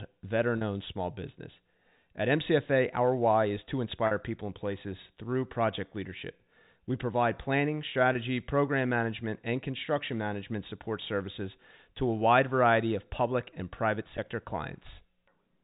veteran owned small business. At MCFA, our why is to inspire people and places through project leadership. We provide planning, strategy, program management, and construction management support services to a wide variety of public and private sector clients.